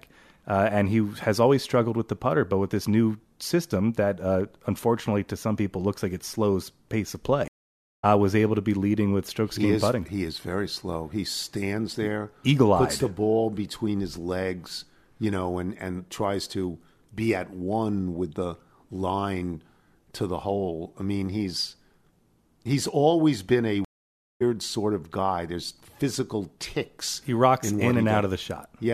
Uh, and he has always struggled with the putter, but with this new system that, uh, unfortunately, to some people looks like it slows pace of play, uh, was able to be leading with strokes gained putting. He is very slow. He stands there, eagle-eyed, puts the ball between his legs, you know, and and tries to be at one with the line to the hole. I mean, he's he's always been a weird sort of guy. There's physical ticks. He rocks in, in and out of the shot.